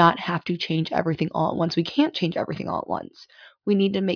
not have to change everything all at once. We can't change everything all at once. We need to make